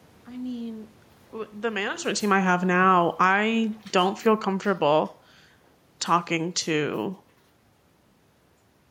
I mean, the management team I have now, I don't feel comfortable talking to